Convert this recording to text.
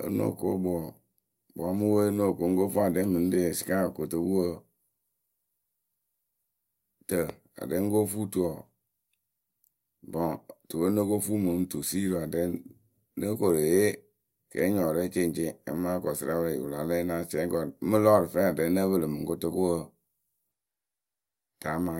nóh ko kpɨ wǝ wǝ́ mɨ we noh ko ŋ ko fuu aɖɛ mɨ ŋ re sɩkayǝ kotokuwǝ tǝ aɖɛ ŋ́ ko fuu tuwǝ bɔŋ tuwǝ we ŋ́ no ko fuu mɨŋ tusiiriwǝ aɖɛ ŋ́ nóo koru eye kɛɛnyɔŋyǝ rɛ ceŋceŋ amaa kɔsɩrapǝ wɨ la lɛ náa sɩɛ kɔ mɨ lɔɔrǝ fɛɛ aɖɛ ŋ́ nǝ pɨlɨ kotukuwǝ tǝ amaa